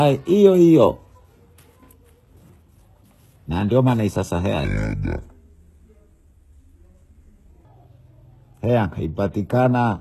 hiyohiyo na ndiomana sasyaipatikana heya yaipatikana